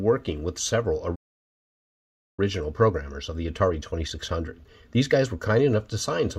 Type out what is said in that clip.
working with several original programmers of the Atari 2600. These guys were kind enough to sign some